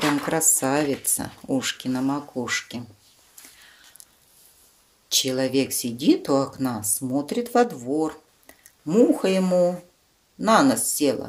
прям красавица, ушки на макушке. Человек сидит у окна, смотрит во двор. Муха ему на нос села.